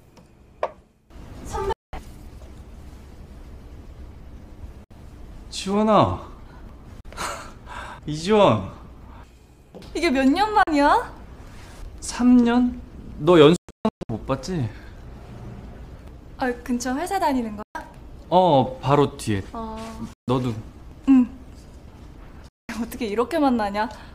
선배. 지원아. 이지원. 이게 몇 년 만이야? 3년? 너 연수 떠나고 못 봤지? 어, 근처 회사 다니는 거야? 어, 바로 뒤에. 어... 너도. 응. 어떻게 이렇게 만나냐?